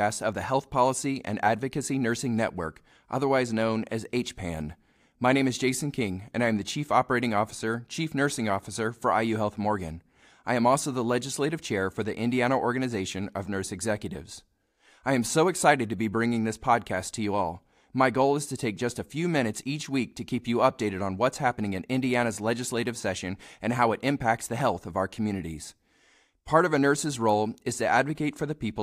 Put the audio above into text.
of the Health Policy and Advocacy Nursing Network, otherwise known as HPAN. My name is Jason King, and I am the Chief Operating Officer, Chief Nursing Officer for IU Health Morgan. I am also the Legislative Chair for the Indiana Organization of Nurse Executives. I am so excited to be bringing this podcast to you all. My goal is to take just a few minutes each week to keep you updated on what's happening in Indiana's legislative session and how it impacts the health of our communities. Part of a nurse's role is to advocate for the people